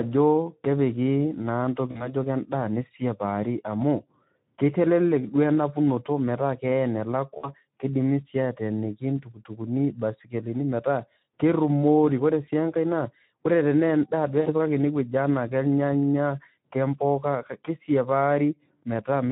ajo kepiki naa ntoki najo kendaa nesiapaari amuu kitelelek duo enapunoto metaa keyai enelakua kidimi sii ateeniki ntukutukuni imbasikelini metaa kerrumori kore sii enkae naa ore tenaa endaa duo etipikaki enewueji anaa kelnyanya kempuka kesiapari metaa